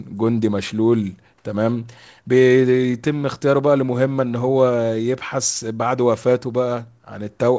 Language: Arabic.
جندي مشلول تمام بيتم اختياره بقى لمهمه ان هو يبحث بعد وفاته بقى عن التوأم